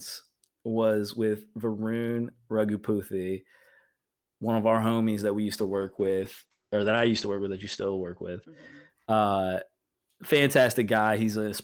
was with Varun Raghupathi, one of our homies that we used to work with, or that I used to work with, that you still work with. Mm-hmm. Uh, fantastic guy. He's an